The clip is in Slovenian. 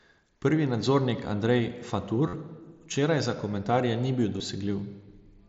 Prvi nadzornik Andrej Fatur včeraj za komentarje ni bil dosegljiv.